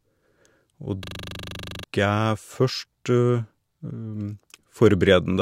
Og tok jeg først forberedende.